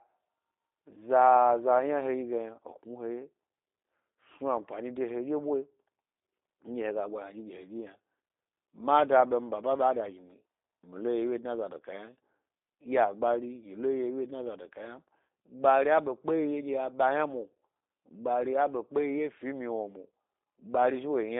zaza yna he yi yna e knu he wye. Snu ampani de hedye bwayi nɗye he ga bwa ynadyi ɗyi he ɗyi yna madabe mi baba ba da gi i, mi loyi wye dna zado kayna m. ya gban, yilo yi wye dna zado kayna m. gbari a be pke yi ye ɗye y aba yna mo-gbari zhi wo yi